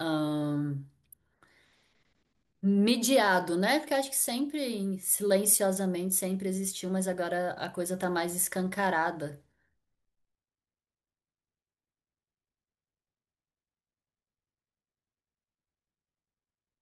ahn, mediado, né? Porque acho que sempre, em- silenciosamente, sempre existiu, mas agora a coisa tá mais escancarada.